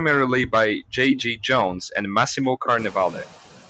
primarily by J. G. Jones and Massimo Carnevale.